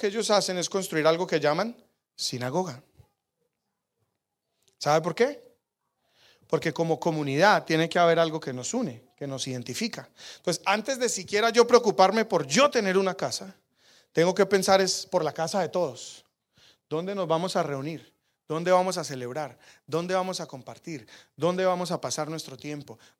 que ellos hacen es construir algo que llaman sinagoga. ¿Sabe por qué? Porque como comunidad tiene que haber algo que nos une, que nos identifica. Entonces, antes de siquiera yo preocuparme por yo tener una casa, tengo que pensar es por la casa de todos. ¿Dónde nos vamos a reunir? ¿Dónde vamos a celebrar? ¿Dónde vamos a compartir? ¿Dónde vamos a pasar nuestro tiempo?